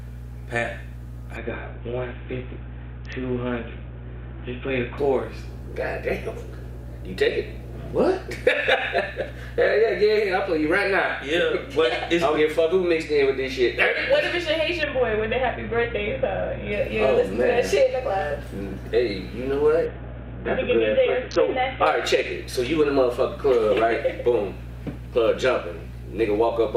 Pat, I got 150, 200, just play the chorus. God damn. You take it? What? yeah, yeah, yeah, yeah. I'll play you right now. Yeah, but I will not give fuck who mixed in with this shit. what if it's your Haitian boy with the happy birthday song? You, you oh, listen man. to that shit in the club. Mm, hey, you know what? That's a good ass question. So, all right, check it. So you in the motherfucking club, right? Boom, club jumping. Nigga walk up